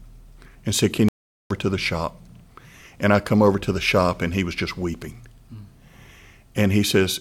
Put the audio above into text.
and said, Can over to the shop? And I come over to the shop, and he was just weeping. Mm-hmm. And he says,